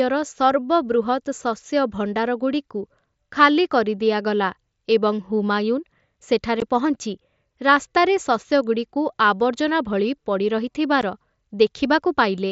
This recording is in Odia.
ସର୍ବବୃହତ୍‌ ଶସ୍ୟ ଭଣ୍ଡାରଗୁଡ଼ିକୁ ଖାଲି କରି ଦିଆଗଲା ଏବଂ ହୁମାୟୁନ୍ ସେଠାରେ ପହଞ୍ଚି ରାସ୍ତାରେ ଶସ୍ୟଗୁଡ଼ିକୁ ଆବର୍ଜନା ଭଳି ପଡ଼ିରହିଥିବାର ଦେଖିବାକୁ ପାଇଲେ ।